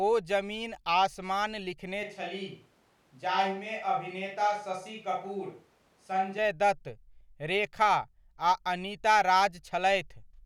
ओ ज़मीन आसमान लिखने छलीह, जाहिमे अभिनेता शशि कपूर, संजय दत्त, रेखा, आ अनिता राज छलथि।